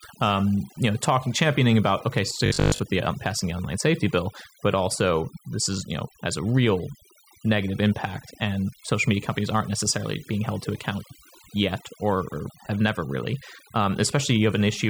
Um, you know, talking championing about okay success with the um, passing the online safety bill, but also this is you know as a real negative impact, and social media companies aren't necessarily being held to account yet or, or have never really. Um, especially you have an issue